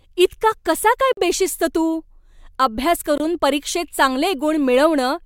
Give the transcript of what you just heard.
इतका कसा काय बेशिस्त तू? अभ्यास करून परीक्षेत चांगले गुण मिळवणं